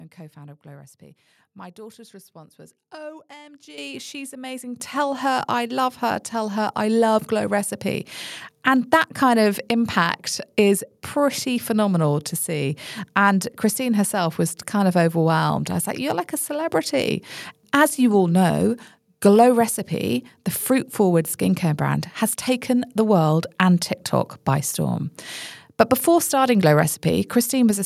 and co founder of Glow Recipe. My daughter's response was, OMG, she's amazing. Tell her I love her. Tell her I love Glow Recipe. And that kind of impact is pretty phenomenal to see. And Christine herself was kind of overwhelmed. I was like, You're like a celebrity. As you all know, Glow Recipe, the fruit forward skincare brand, has taken the world and TikTok by storm. But before starting Glow Recipe, Christine was